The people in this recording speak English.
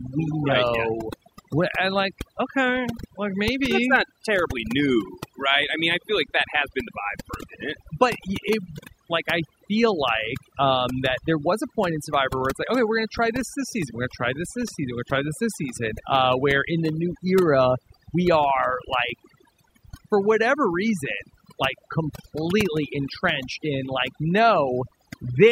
We right, know. Yeah. And like, okay, like maybe it's that's not terribly new, right? I mean, I feel like that has been the vibe for a minute. But it, like, I feel like um that there was a point in Survivor where it's like, okay, we're gonna try this this season. We're gonna try this this season. We're gonna try this this season. Uh, where in the new era, we are like, for whatever reason, like completely entrenched in like, no,